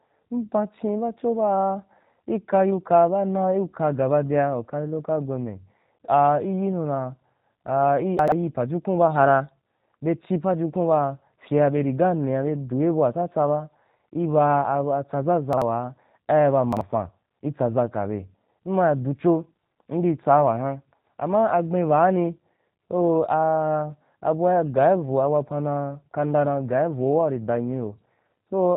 mban chin bacho baa i kauyuka baa naiuka gabadea wukarī loka gobmeh ah i yinu dan a yiī pajukun baahara be chi pajukun baa fyea be riga hia be dube bua tsa tsa ba iba a tsaʒaʒa wae ai ba ambafan itsaʒa ka be m m hyan ducho mndi tsa wahaun ama agben baani so, eu a abua aga wo a wapan kanda dan agaa ivou waa uri da nyu iyo so